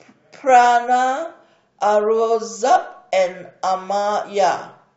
Pranav Aurangzeb and Amartya